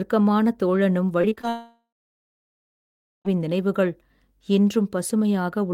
நெருக்கமான தோழனும் வழிகாட்டியும் வின் நினைவுகள் இன்றும் பசுமையாக